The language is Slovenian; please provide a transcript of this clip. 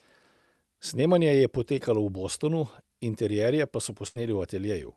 Snemanje je potekalo v Bostonu, interierje pa so posneli v ateljeju.